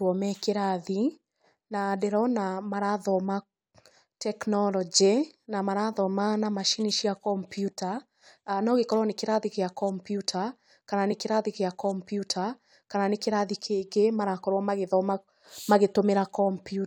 me kĩrathi, na ndĩrona marathoma tekinoronjĩ, na marathoma na macini cia kompiuta. No gĩkorwo nĩ kĩrathi gĩa kompiuta, kana nĩ kĩrathi kĩngĩ marakorwo magĩthoma magĩtũmĩra kompiuta.